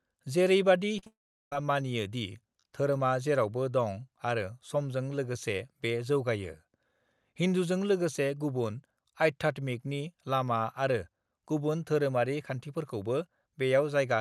"जेरैबादि मानियो दि धोरोमआ जेरावबो दं आरो समजों लोगोसे बे जौगायो, हिंदूजों लोगोसे गुबुन आध्यात्मिकनि लामा आरो गुबुन धोरोमारि खान्थिफोरखौबो बेयाव जायगा